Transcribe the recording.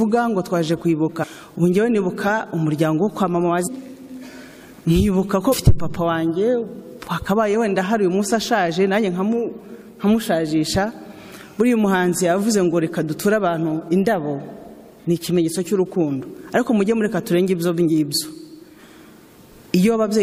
ngo twaje kwibuka ubu ngewe nibuka umuryango wo kwa mama wazimye nkibuka ko ntagifite papa wanjye wakabaye wenda hari uyu munsi ashaje nanjye nkamushajisha uyu muhanzi yavuze ngo reka duture abantu indabo ni ikimenyetso cy'urukundo ariko mujye mureka turenge ibyo ngibyo iyo ababyeyi